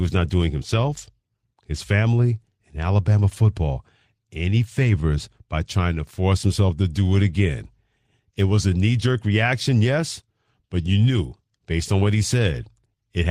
was not doing himself, his family, and Alabama football any favors by trying to force himself to do it again. It was a knee jerk reaction, yes, but you knew, based on what he said, it